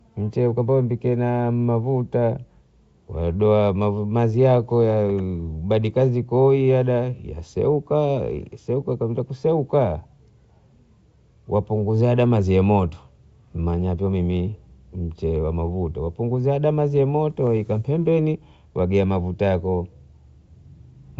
mche ukapikwa na maguta doa mazi yako badika jikoi yaseuka seuka kaunda kuseuka wapunguza mazi ya moto manya mimina mche wa maguta wapunguza mazi ya moto pembeni wagia maguta yako